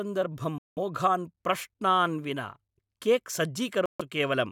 अधिसन्दर्भं मोघान् प्रश्नान् विना केक् सज्जीकरोतु केवलम्।